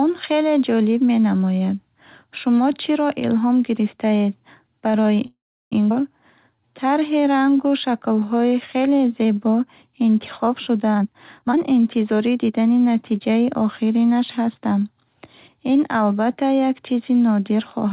он хеле ҷолиб менамояд. Шумо чиро илҳом гирифтаед барои ин Тарҳи рангу шаклҳо хеле зебо интихоб шудаанд. Ман интизори дидани натиҷаи охиринаш ҳастам. Ин албатта як чизи нодир хоҳад